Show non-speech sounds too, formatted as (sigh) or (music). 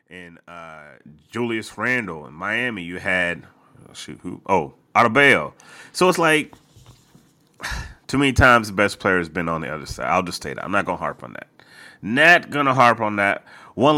and uh, Julius Randle in Miami. You had oh, shoot who oh Adebayo. So it's like (sighs) too many times the best player has been on the other side. I'll just state that. I'm not gonna harp on that. Not gonna harp on that. One